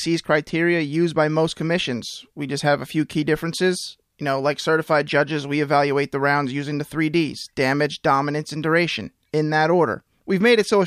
criteria used by most commissions. We just have a few key differences you know, like certified judges, we evaluate the rounds using the three Ds damage, dominance, and duration in that order. We've made it so a